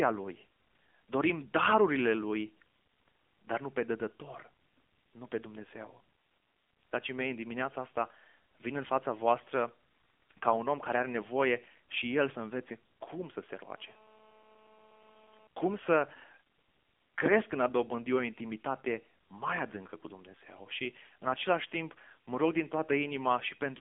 Lui. Dorim darurile Lui, dar nu pe dădător, nu pe Dumnezeu. Dragii mei, în dimineața asta vin în fața voastră ca un om care are nevoie și el să învețe cum să se roage. Cum să cresc în a dobândi o intimitate mai adâncă cu Dumnezeu și în același timp mă rog din toată inima și pentru